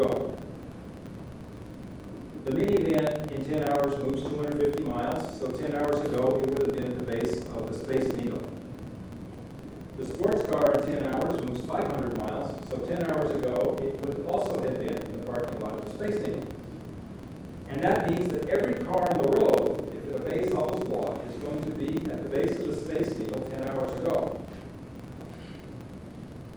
ago. The minivan in 10 hours moves 250 miles, so 10 hours ago it would have been at the base of the Space Needle. The sports car in 10 hours moves 500 miles, so 10 hours ago it would also have been in the parking lot of the Space Needle. And that means that every car on the road, if it obeys Hubble's law, is going to be at the base of the Space Needle 10 hours ago.